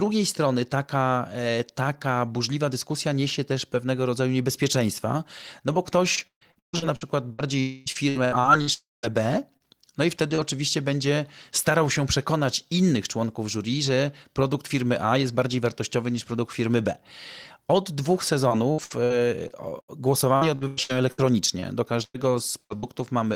drugiej strony taka, e, taka burzliwa dyskusja niesie też pewnego rodzaju niebezpieczeństwa, no bo ktoś może na przykład bardziej firmę A niż B, no i wtedy oczywiście będzie starał się przekonać innych członków jury, że produkt firmy A jest bardziej wartościowy niż produkt firmy B. Od dwóch sezonów e, głosowanie odbywa się elektronicznie. Do każdego z produktów mamy